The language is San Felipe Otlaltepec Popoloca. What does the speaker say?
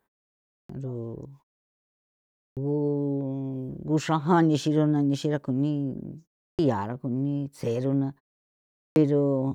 ero guxra jan ni xi nexi ra ko nii thi'ara ko nii tsero na pero